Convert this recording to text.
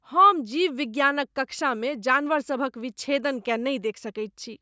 हम जीवविज्ञानक कक्षामे जानवरसभक विच्छेदनकेँ नहि देखि सकैत छी।